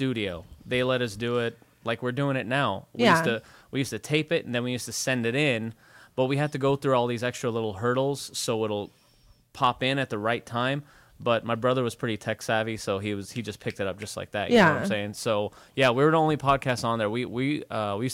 studio. They let us do it like we're doing it now. We yeah. used to we used to tape it and then we used to send it in, but we had to go through all these extra little hurdles so it'll pop in at the right time. But my brother was pretty tech savvy, so he was he just picked it up just like that. You yeah. know what I'm saying? So yeah, we were the only podcast on there. We we uh, we used